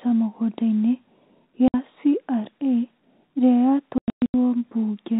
mũgũndainĩ gĩa CRA, ĩrĩa ya twarirwo mbunge,